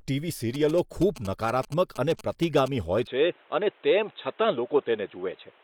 TV સિરિયલો ખૂબ નકારાત્મક અને પ્રતિગામી હોય છે, અને તેમ છતાં લોકો તેને જુએ છે.